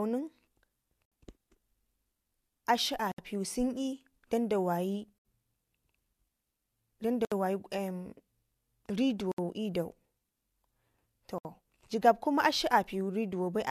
nen akshi api senyɘ danda wayi danda wayi riduwa idau to jigab kuma akshi api riduwo ba